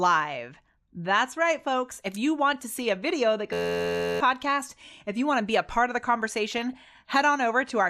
Live. That's right, folks. If you want to see a video that podcast, if you want to be a part of the conversation, head on over to our